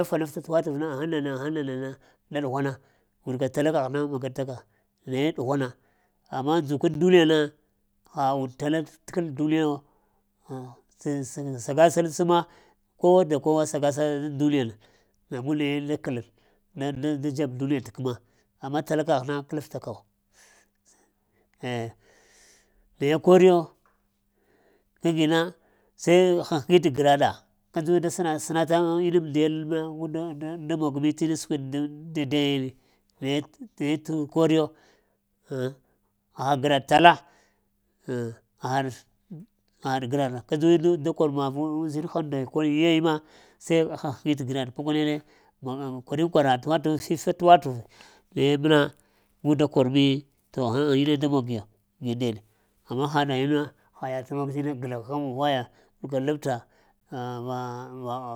faɗafalt watav na agh nana, aghŋ nana da ɗughwana, wurka tala kəghna magata ka naye ɗughwana, amma dzukaŋ duniya na ha und tala təkal duniyawo ah sagasal səma kowa da kowa, sagasaŋ duniyana, nagu naye dakal da dzeb duniya dat-kəma, amma taka kagh na, kəlaftakawo, eh, naye koriyo, kagina seh həgani tə graɗa kadzuwi da sənata ŋ innamdiya da mog mee ti inna skweɗ koriyo, aha graɗ tala ah-ahɗ graɗa kadzuwi da, se han-higi tə graɗ pakuneɗe kwarin-kwara tə watəv, fifa tə watev naye məna gu da kor-nu to, aghŋ naya da mogiya ge ndeɗe, amma ha nayuna haiya tə mon tə inna gragh muvaya wuka labta